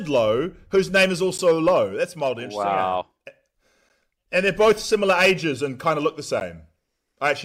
Lowe, whose name is also Lowe. That's mildly interesting. Wow. And they're both similar ages and kind of look the same. I actually